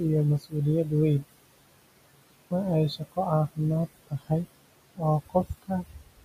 iyo masuuliyad weyn, ay shaqo caafimaad tahay oo qofka